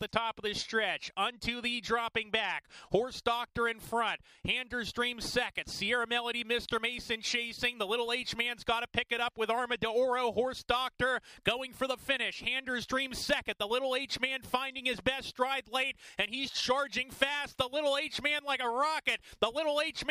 the top of the stretch. Unto Lee dropping back. Horse Doctor in front. Anders Dream second. Sierra Melody, Mr. Mason chasing. The little H man's got to pick it up with Arma de Oro. Horse Doctor going for the finish. Handers Dream second. The little H man finding his best stride late, and he's charging fast. The little H man like a rocket. The little H